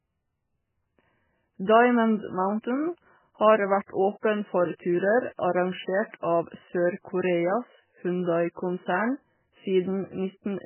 Diamond Mountain har vært åpen for turer arrangert av Sør-Koreas Hyundai-konsern siden